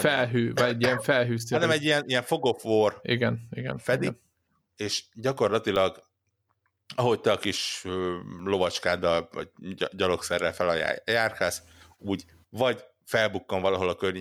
felhő, vagy egy ilyen felhő szíves. Hanem hát egy ilyen, ilyen fog of war igen, igen, fedi, igen. és gyakorlatilag ahogy te a kis lovacskáddal, vagy gyalogszerrel felajárkálsz, úgy vagy felbukkan valahol a